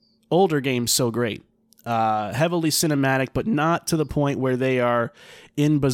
older games so great. Uh, heavily cinematic, but not to the point where they are in